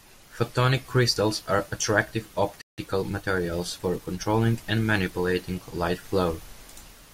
Photonic crystals are attractive optical materials for controlling and manipulating light flow.